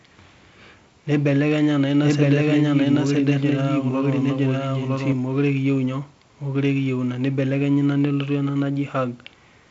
nibelekenya naa neeku hag,